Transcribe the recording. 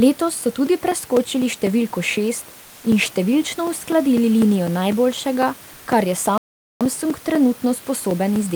Letos so tudi preskočili številko šest in številčno uskladili linijo najboljšega, kar je Samsung trenutno sposoben izdelati.